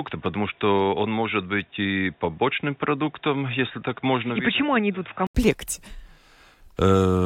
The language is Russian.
потому что он может быть и побочным продуктом, если так можно. И видеть. почему они идут в комплекте? Э,